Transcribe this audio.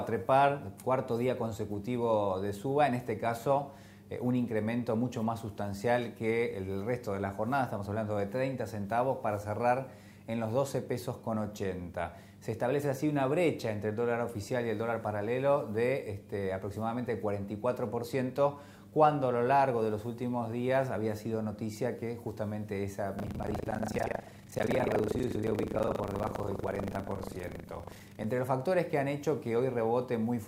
trepar, cuarto día consecutivo de suba, en este caso eh, un incremento mucho más sustancial que el resto de la jornada, estamos hablando de 30 centavos para cerrar en los 12 pesos con 80 se establece así una brecha entre el dólar oficial y el dólar paralelo de este, aproximadamente 44%, cuando a lo largo de los últimos días había sido noticia que justamente esa misma distancia se había reducido y se había ubicado por debajo del 40%. Entre los factores que han hecho que hoy rebote muy